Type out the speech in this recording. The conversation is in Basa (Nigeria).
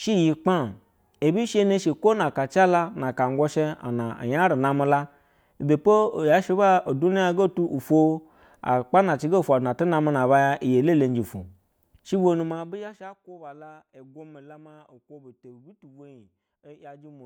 shɛ yipu ebishirie eshe ko na aka cala na aka ngushɛ na kama hwaye uduniya ga tu tulo akapanace ga two ena tu name na aba iyi lele njɛ ubulo sha bonoma bishe a kuba la igume la ma butubweyi yaje umono